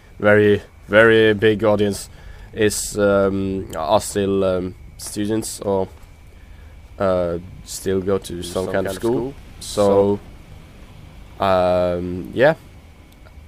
very very big audience, is um, are still um, students or uh, still go to some kind of school. So um, yeah,